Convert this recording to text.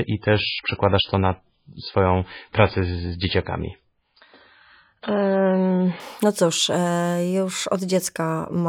i też przekładasz to na swoją pracę z dzieciakami? No cóż, e, już od dziecka